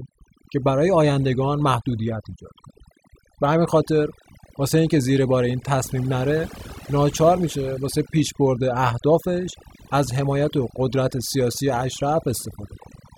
که برای آیندگان محدودیت ایجاد کنیم. به همین خاطر واسه اینکه زیر بار این تصمیم نره ناچار میشه واسه برده اهدافش از حمایت و قدرت سیاسی اشرف استفاده کنه